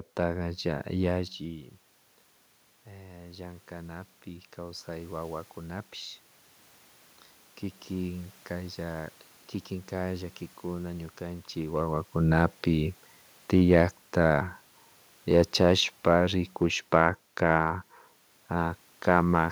yalli llankanapi kawsay wawakunapish kikin kalla kikan kay llakikuna ñukanchik wawakunapi tiakta yachashpa rikushpaka kamak